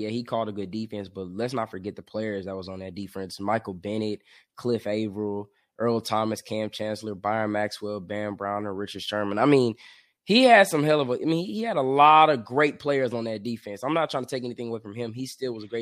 yeah, he called a good defense, but let's not forget the players that was on that defense: Michael Bennett, Cliff Avril, Earl Thomas, Kam Chancellor, Byron Maxwell, Bam Browner, Richard Sherman. I mean, he had some hell of a. I mean, he had a lot of great players on that defense. I'm not trying to take anything away from him. He still was a great